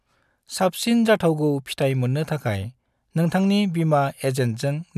साबसिन जाथावगौ फिथाय मोननो थाखाय नौथांनि बीमा एजेन्टजों